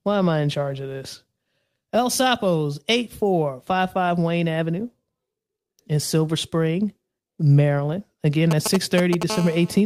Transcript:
why am I in charge of this? El Sapo's, 8455 Wayne Avenue in Silver Spring, Maryland. Again, that's 6:30, December 18th.